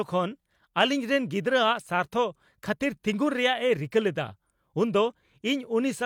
ᱡᱚᱠᱷᱚᱱ ᱟᱹᱞᱤᱧ ᱨᱮᱱ ᱜᱤᱫᱽᱨᱟᱼᱟᱜ ᱥᱟᱨᱛᱷᱚ ᱠᱷᱟᱹᱛᱤᱨᱛᱤᱸᱜᱩᱱ ᱨᱮᱭᱟᱜᱼᱮ ᱨᱤᱠᱟᱹ ᱞᱮᱫᱟ ᱩᱱᱫᱚ ᱤᱧ ᱩᱱᱤ